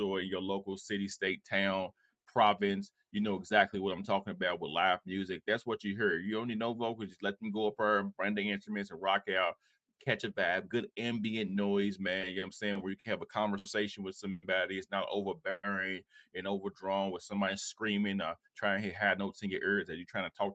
sure in your local city, state, town, province. You know exactly what I'm talking about with live music. That's what you hear. You only know vocals, just let them go up there, bring the instruments and rock out, catch a vibe, good ambient noise, man. You know what I'm saying? Where you can have a conversation with somebody. It's not overbearing and overdrawn with somebody screaming or trying to hit high notes in your ears that you're trying to talk